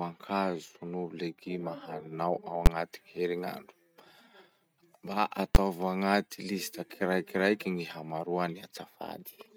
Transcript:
voankazo noho leguma haninao ao agnaty herinandro? Mba ataovo agnaty lista kiraikiraiky gny hamaroany azafady.